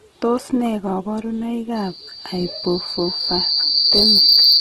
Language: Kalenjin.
Tos nee kabarunaik ab Hypophosphatemic